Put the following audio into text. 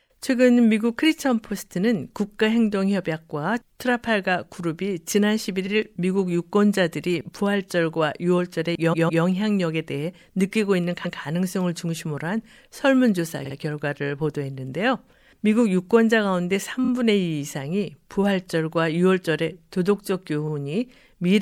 최근 미국 크리스천 포스트는 국가행동협약과 트라팔가 그룹이 지난 11일 미국 유권자들이 부활절과 6월절의 영향력에 대해 느끼고 있는 가능성을 중심으로 한 설문조사 결과를 보도했는데요. 미국 유권자 가운데 3분의 2 이상이 부활절과 6월절의 도덕적 교훈이 미래